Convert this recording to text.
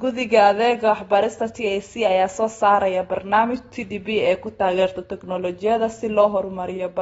Guddiga Adeegga Waxbarista (TSC) ayaa soo saaraya barnaamij TPD ay ku taageerto teknoolojiyadda si loo horumariyo